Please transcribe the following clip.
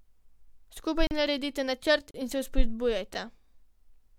Skupaj naredita načrt in se vzpodbujajta.